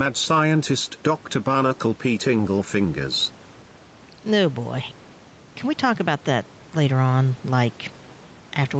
mad scientist Dr. Barnacle Pete Tinglefingers. No, boy. Can we talk about that later on, like after